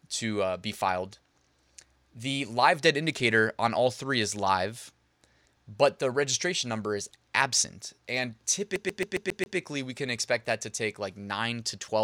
to uh, be filed. The live dead indicator on all three is live, but the registration number is absent. And typically we can expect that to take like 9 to 12